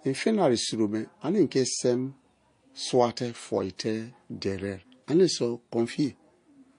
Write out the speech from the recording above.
i fina isiro me ane i ke isam swate foi te deriari. Aneme so kon fiye.